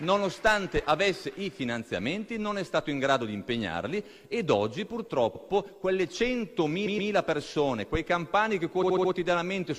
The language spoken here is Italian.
nonostante avesse i finanziamenti, non è stato in grado di impegnarli ed oggi purtroppo quelle 100.000 persone, quei campani che quotidianamente,